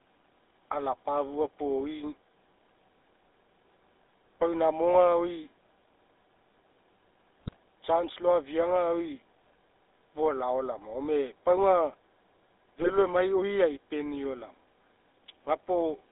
alafua puo oi pau inamo aga oi chance laofia aga oi folao laoma. Gome pau aga felo emai oi eaipenio laoma. Gapuo